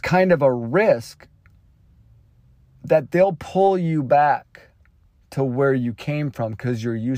kind of a risk that they'll pull you back to where you came from because you're used